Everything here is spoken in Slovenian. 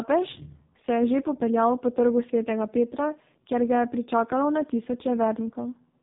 Papež se je že popeljal po Trgu svetega Petra, kjer ga je pričakalo na tisoče vernikov.